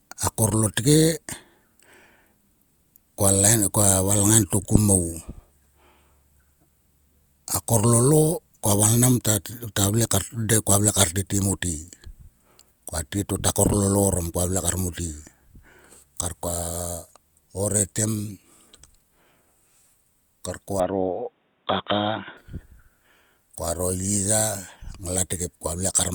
akorlotge koa lain. koa valngan to ku mou. A korlolo koa valngan ta koa vle kar tete mote. Koa tet to a korlolo orom koa vle kar mote kar koa oretem. Kar koaro kaka. koaro yiya ngla tgep koa vle kar